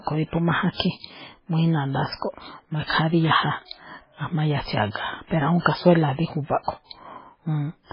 kho̱ dí phup máján khín, buína̱ ndasko̱ꞌ, mi̱khaa dí yaja ga̱jma̱á yatsi̱i a̱ga, pero awúun cazuela dí ju̱ba̱ꞌ kho̱.